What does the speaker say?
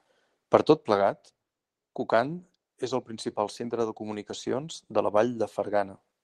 Per tot plegat, Kokand és el principal centre de comunicacions de la vall de Fergana.